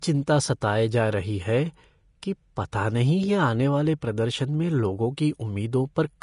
चिंता सताए जा रही है कि पता नहीं ये आने वाले प्रदर्शन में लोगों की उम्मीदों पर